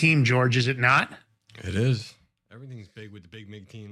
team, George, is it not? It is. Everything's big with the Big Mig team,